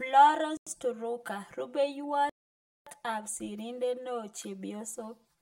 Florence Turuka-Rupeiywot ap sirindet neoo-Chepyoso